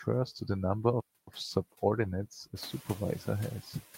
refers to the number of subordinates a supervisor has.